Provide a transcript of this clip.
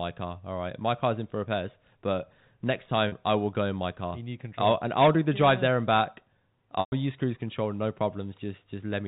my car. All right, my car's in for repairs, but next time I will go in my car. You need control, I'll, and I'll do the drive Yeah. there and back. I'll use cruise control, no problems. Just, just let me